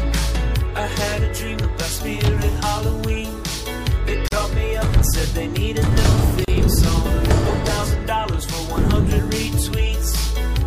I had a dream